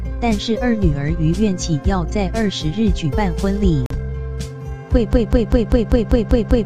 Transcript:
但是二女儿于愿起要在二十日举办婚礼，会不